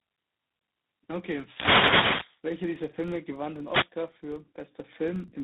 Okay. Welcher dieser Filme gewann den Oscar für bester Film im